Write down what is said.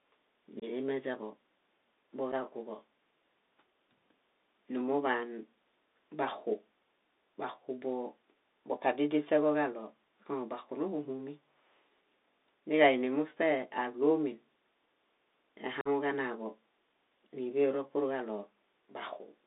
nilimeźeḃo, buġaguḃo. Numuḃaan buxu, baxu boo boġadidiśẽġoġaɭo, õõ baxu núḃuhumin niġainimuṗe áɭomin, ahaŋuġanaḃo níḃero purġaɭo baxu.